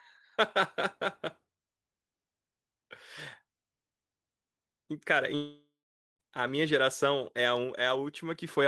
Cara, A minha geração é a, un- é a última que foi